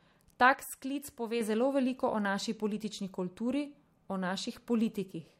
Tak sklic pove zelo veliko o naši politični kulturi, o naših politikih.